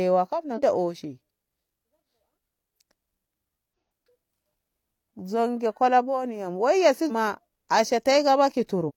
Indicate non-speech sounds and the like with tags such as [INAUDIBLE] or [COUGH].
kaf ni yadda oshi [NOISE] zonge kolaboni yam wai ya shi ma ashete gaba ki turum